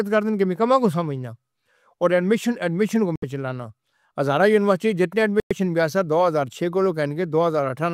کر دیں گے۔ میں کہاں سمجھنا۔ اور ایڈمیشن۔ ایڈمیشن میں چلانا ہے۔ ہر یونیورسٹی جتنے ایڈمیشن کے لئے دو ہزار چھ کو دو ہزار اٹھارہ